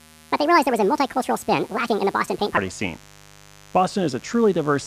But they realized there was a multicultural spin lacking in the Boston paint party scene. Boston is a truly diverse